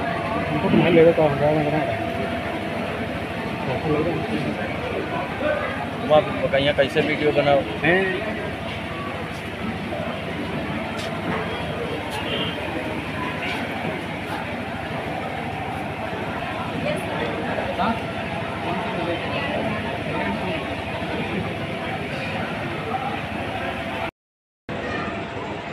हाँ, तुम आप यहाँ कैसे वीडियो बनाओ हैं